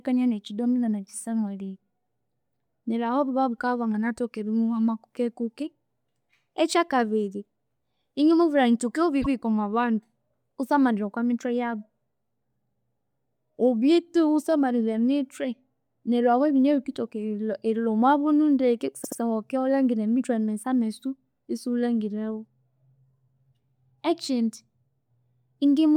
inakania nekidongo inanakyisamalhire neryo aho obuba bukabya yibwanganathoka erimuhwamu kukekuke. Ekyakabiri ingimubwira nyithi wukibya wabirihika omwa bandu wusamalhire okwe mithwe yabo wubyethu wusamalhire emithwe neryo aho ebinywe bikithoka erilhwa obwabunu ndeke kusangwa wukibya yiwusamalhire emithwe misa amesu isuwulhangirewu. Ekyindi